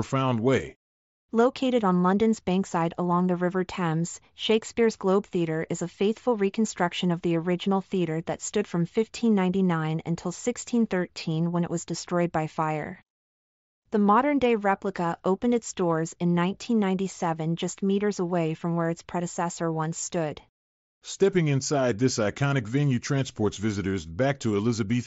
profound way. Located on London's Bankside along the River Thames, Shakespeare's Globe Theatre is a faithful reconstruction of the original theatre that stood from 1599 until 1613 when it was destroyed by fire. The modern day replica opened its doors in 1997 just meters away from where its predecessor once stood. Stepping inside this iconic venue transports visitors back to Elizabethan